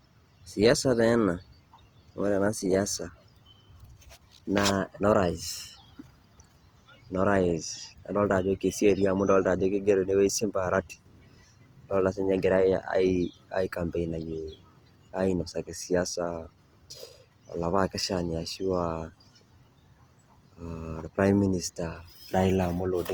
Siasa taa ena. Ore ena siasa naa enorais, enorais adolita ajo Kisii etii amu idolita ajo keigero inewueji Simba Arati. Adolita sii ninye egirai aikampeinaki ainosaki siasa olapa akeshani ashua mmh Prime minister, Raila Amolo